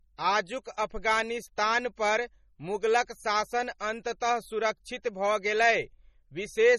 आजुक अफगानिस्तानपर मुगलक शासन अन्ततः सुरक्षित भऽ गेलै, विशेष